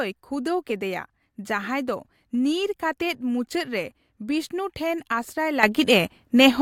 ᱠᱷᱩᱫᱟᱣ ᱠᱮᱫᱮᱭᱟ, ᱡᱟᱦᱟᱸᱭ ᱫᱚ ᱧᱤᱨ ᱠᱟᱛᱮᱫ ᱢᱩᱪᱟᱹᱫ ᱨᱮ ᱵᱤᱥᱱᱩ ᱴᱷᱮᱱ ᱟᱥᱨᱟᱭ ᱞᱟᱹᱜᱤᱫᱼᱮ ᱱᱮᱦᱚᱸᱨ